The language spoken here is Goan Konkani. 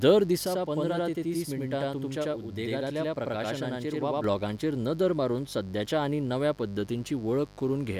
दर दिसा पंदरा ते तीस मिनटां तुमच्या उद्देगांतल्या प्रकाशनांचेर वा ब्लॉगांचेर नदर मारून सद्याच्या आनी नव्या पद्धतींची वळख करून घेयात.